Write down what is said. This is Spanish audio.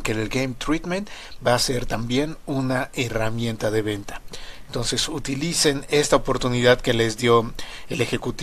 que el Game Treatment va a ser también una herramienta de venta. Entonces utilicen esta oportunidad que les dio el ejecutivo